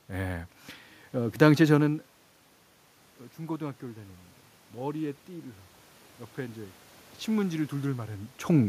예. 어, 그 당시에 저는 어, 중고등학교를 다녔는데 머리에 띠를 하고 옆에 이제 신문지를 둘둘 말은 총